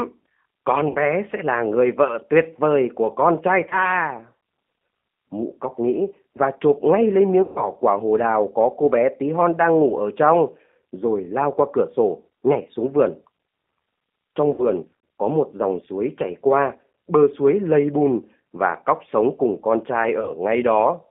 Con bé sẽ là người vợ tuyệt vời của con trai ta. Mụ cóc nghĩ và chộp ngay lấy miếng vỏ quả hồ đào có cô bé tí hon đang ngủ ở trong, rồi lao qua cửa sổ, nhảy xuống vườn. Trong vườn có một dòng suối chảy qua, bờ suối lầy bùn và cóc sống cùng con trai ở ngay đó.